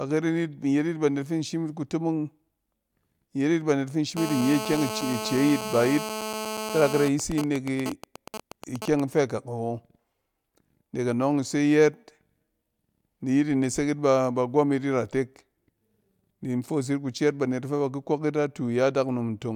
baki ren yit, in yet yit banet fi in shim yit kutomong, in yet yit banet fi in shim yit inye ikyɛng ice-ce yit ba iyit tarak yit ayisi nek i-ikyɛng ifɛ kak awo. Nek anↄng ise yɛɛt ni yit ni in nesek yit bagwↄn yit iratek ni in foos yit kutↄ banet fɛ ba kↄk yit natu ya sdakunom ntong